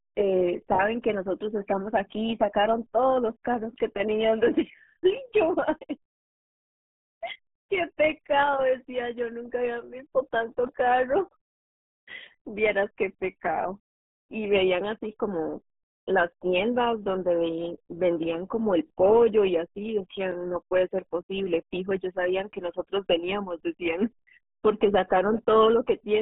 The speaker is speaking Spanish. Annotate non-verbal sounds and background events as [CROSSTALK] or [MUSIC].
eh, saben que nosotros estamos aquí y sacaron todos los carros que tenían. [LAUGHS] Decía, "Ay, yo, "Ay, qué pecado, decía yo, nunca había visto tanto carro. Vieras qué pecado. Y veían así como las tiendas donde veí- vendían como el pollo y así, decían, no puede ser posible, fijo, ellos sabían que nosotros veníamos, decían, [LAUGHS] porque sacaron todo lo que